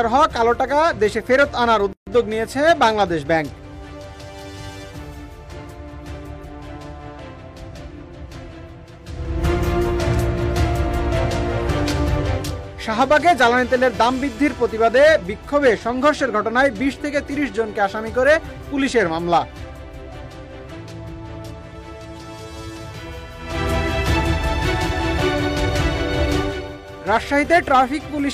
হওয়া কালো টাকা দেশে ফেরত আনার উদ্যোগ নিয়েছে বাংলাদেশ ব্যাংক শাহবাগে জ্বালানি তেলের দাম বৃদ্ধির প্রতিবাদে বিক্ষোভে সংঘর্ষের ঘটনায় বিশ থেকে তিরিশ জনকে আসামি করে পুলিশের মামলা রাজশাহীতে ট্রাফিক পুলিশের